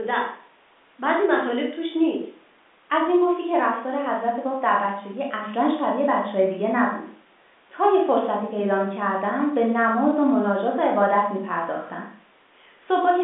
است. بعضی مطالب توش نیست. از این گفتی که رفتار حضرت باب در بچگی اصلا شبیه بچه های دیگه نبود. تا یه فرصتی پیدا می کردن به نماز و مناجات و عبادت می پرداختن. صبح که